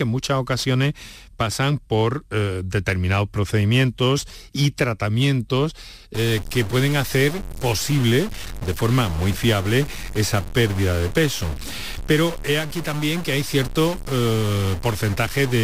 en muchas ocasiones pasan por eh, determinados procedimientos y tratamientos eh, que pueden hacer posible, de forma muy fiable, esa pérdida de peso. Pero he aquí también que hay cierto eh, porcentaje